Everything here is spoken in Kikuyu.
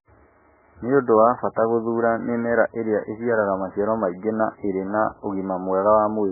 Nĩ ũndũ wa bata gũthuura mĩmera ĩrĩa ĩciaraga maciaro maingĩ na ĩrĩ na ũgima mwega wa mwĩrĩ.